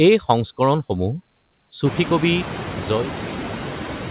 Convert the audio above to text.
এই সংস্কৰণসমূহ চুফী কবি জয়সিৰ সংস্কৰণতকৈ